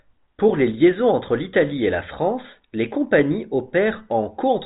Pour les liaisons entre l'Italie et la France, les compagnies opèrent en